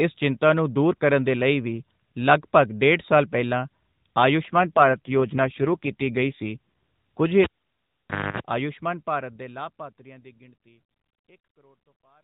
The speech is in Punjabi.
ਇਸ ਚਿੰਤਾ ਨੂੰ ਦੂਰ ਕਰਨ ਦੇ ਲਈ ਵੀ ਲਗਭਗ ਡੇਢ ਸਾਲ ਪਹਿਲਾਂ ਆਯੁਸ਼ਮਾਨ ਭਾਰਤ ਯੋਜਨਾ ਸ਼ੁਰੂ ਕੀਤੀ ਗਈ ਸੀ, ਕੁਝ ਹੀ ਆਯੁਸ਼ਮਾਨ ਭਾਰਤ ਦੇ ਲਾਭਪਾਤਰੀਆਂ ਦੀ ਗਿਣਤੀ ਇੱਕ ਕਰੋੜ ਤੋਂ ਪਾਰ